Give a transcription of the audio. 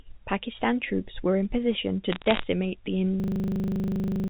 Pakistan troops were in position to decimate the Indian